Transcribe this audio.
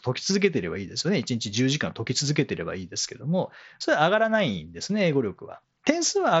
解き続けてればいいですよね。1日10時間解き続けてればいいですけども、それは上がらないんですね、英語力は。点数は